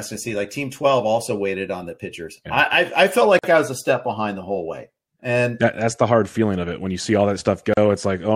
to see. Like Team Twelve also waited on the pitchers. Yeah. I, I, I felt like I was a step behind the whole way, and that, that's the hard feeling of it when you see all that stuff go. It's like, oh